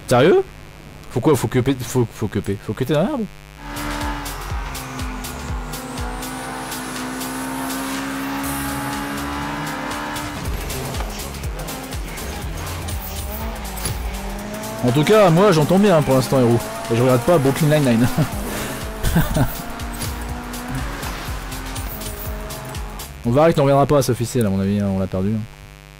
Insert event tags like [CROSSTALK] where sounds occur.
Sérieux Faut quoi Faut que faut, faut que faut que t'es dans l'herbe En tout cas, moi j'entends bien pour l'instant, héros. Et je regarde pas Brooklyn Nine-Nine. [LAUGHS] on va arrêter, on reviendra pas à ce là à mon avis, hein, on l'a perdu. Hein.